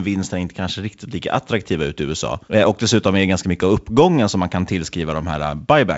vinsterna inte kanske riktigt lika attraktiva ut i USA. Eh, och Dessutom är det ganska mycket av uppgången som man kan tillskriva de här eh, buybacksen,